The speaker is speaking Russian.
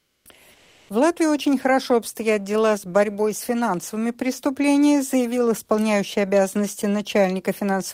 В Латвии очень хорошо обстоят дела с борьбой с финансовыми преступлениями, заявил исполняющий обязанности начальника финансовой